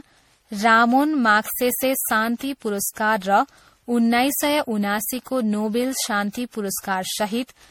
रामोन Magsaysay शान्ति पुरस्कार र उन्नाइस सय उनासीको नोबेल शान्ति पुरस्कारसहित